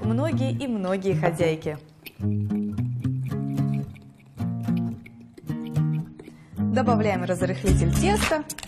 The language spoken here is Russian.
многие и многие хозяйки. Добавляем разрыхлитель теста